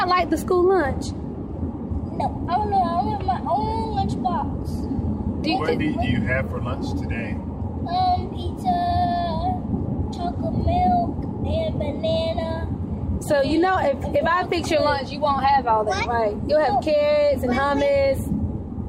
not like the school lunch? No, I don't know. I want my own lunchbox. Do what do you have for lunch today? Um, pizza chocolate milk and banana. So you know, if, if I fix your lunch, you won't have all that, what? right? You'll have carrots and hummus